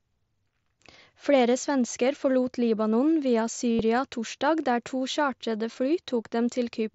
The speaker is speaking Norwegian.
Flere svensker forlot Libanon via Syria torsdag, der to chartrede fly tok dem til